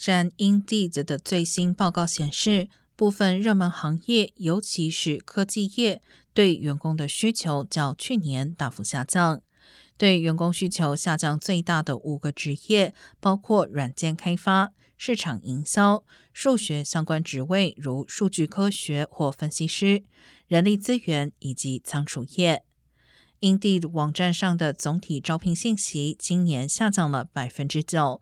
站 Indeed 的最新报告显示，部分热门行业，尤其是科技业，对员工的需求较去年大幅下降。对员工需求下降最大的五个职业包括软件开发、市场营销、数学相关职位，如数据科学或分析师、人力资源以及仓储业。Indeed 网站上的总体招聘信息今年下降了百分之九，